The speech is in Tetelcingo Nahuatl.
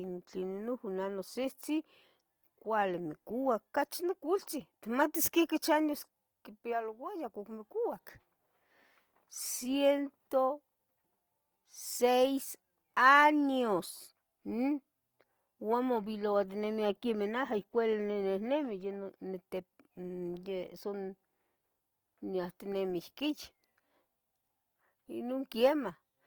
inon tlenih nuhu, nah nosihtzi cuali nicua, ocachi nicuiltzi, ¿itmatis, quexquich años quipia iluuayac ocmocuac? ciento seis años umm, ua omobilohtinimia quemeh naha ocuali ninihnimi ya no ni tep ya son inyahtinimi ihquich inon quemah,